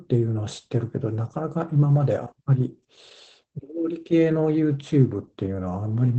っていうのは知ってるけど、なかなか今まであんまり料理系の YouTube っていうのはあんまり見